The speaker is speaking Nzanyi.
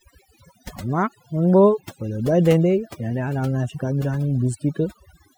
amma hɨn bo fədə birthda dei andamna shi ka dɨrani biskut